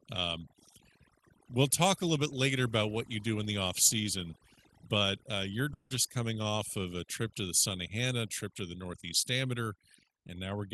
um, we'll talk a little bit later about what you do in the off season but uh, you're just coming off of a trip to the Sunnehanna, trip to the Northeast Amateur, and now we're